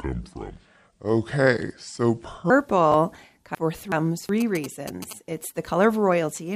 come from? Okay. So purple comes for three reasons it's the color of royalty,